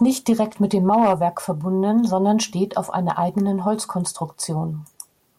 nicht direkt mit dem Mauerwerk verbunden, sondern steht auf einer eigenen Holzkonstruktion.